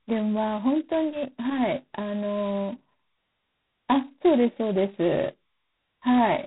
でもまあ、本当に、はい、あの、あ、そうです、そうです。はい、